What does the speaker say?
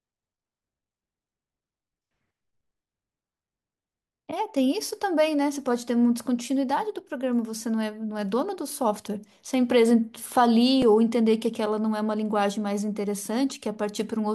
É, tem isso também, né? Você pode ter uma descontinuidade do programa, você não é, não é dono do software. Se a empresa falir ou entender que aquela não é uma linguagem mais interessante, quer partir para um